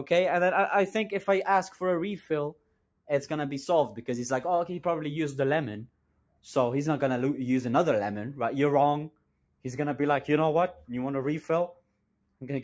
okay? And then I, I think if I ask for a refill, it's gonna be solved because he's like, oh, okay, he probably used the lemon, so he's not gonna lo- use another lemon, right? You're wrong. He's gonna be like, you know what? You want a refill? I'm gonna